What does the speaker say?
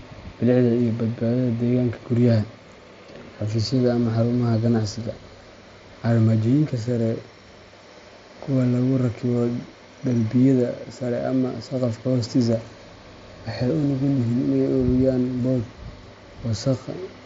bilicda, iyo badbaadada deegaanka guryaha, xafiisyada ama xarumaha ganacsiga. Armaajooyinka sare kuwa lagu rakibo darbiyada sare ama saqafka hoostiisa waxay u nugul yihiin inay ururiyaan boodh, wasakh,